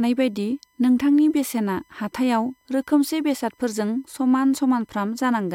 हानायबायदि नोंथांनि बेसेना हाथाइआव रोखोमसे बेसादफोरजों समान समानफ्राम जानांगोन।